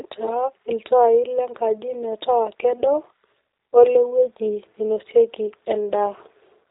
intaa iltaai le nkaji metaa kedo, ole wueji ninosiki en'daa